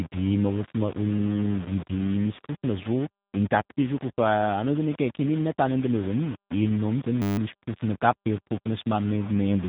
biby mamof- biby misy fofona zo iny kapika iny zio koafa anao zo fa akaikiny iny na tany andalovany iny, enonao mintsy zany misy fofona kapika eo, fofona somary maimbomaimbo